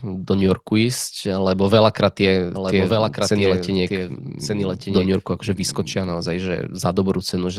do New Yorku ísť, lebo veľakrát tie, tie ceny leteniek mm, do New Yorku akože vyskočia naozaj, že za dobrú cenu, že